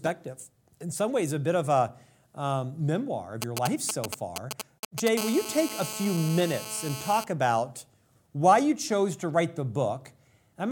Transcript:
retrospective, in some ways, a bit of a um, memoir of your life so far. Jay, will you take a few minutes and talk about why you chose to write the book? I'm